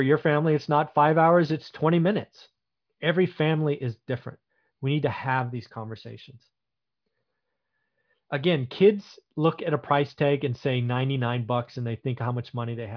your family, it's not five hours, it's 20 minutes. Every family is different. We need to have these conversations. Again, kids look at a price tag and say 99 bucks and they think how much money they